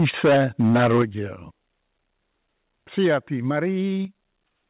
se narodil. Přijatý Marií,